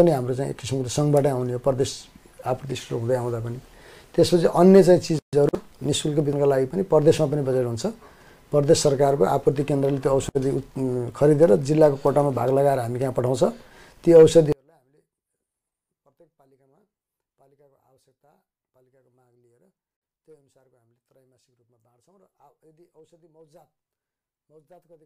पनि हाम्रो चाहिँ एक किसिमको सङ्घबाटै आउने हो प्रदेश आपूर्ति स्टोर हुँदै आउँदा पनि त्यसपछि अन्य चाहिँ चिजहरू नि शुल्क वितरणका लागि पनि प्रदेशमा पनि बजेट हुन्छ प्रदेश सरकारको आपूर्ति केन्द्रले त्यो औषधि खरिदेर जिल्लाको कोटामा भाग लगाएर हामी कहाँ पठाउँछ ती औषधिहरूलाई हामीले प्रत्येक पालिकामा पालिकाको आवश्यकता पालिकाको माग लिएर त्यही अनुसारको हामीले त्रैमासिक रूपमा बाँड्छौँ र यदि औषधि मौजात मौजात कति